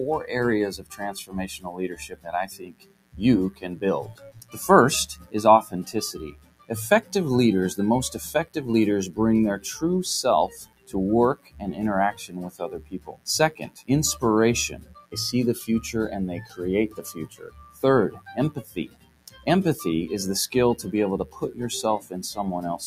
four areas of transformational leadership that I think you can build. The first is authenticity. Effective leaders, the most effective leaders, bring their true self to work and interaction with other people. Second, inspiration. They see the future and they create the future. Third, empathy. Empathy is the skill to be able to put yourself in someone else's